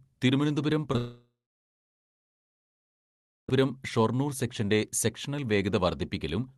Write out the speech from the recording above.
തിരുവനന്തപുരം തിരുവനന്തപുരം ഷൊർണൂർ സെക്ഷന്റെ സെക്ഷണൽ വേഗത വർധിപ്പിക്കലും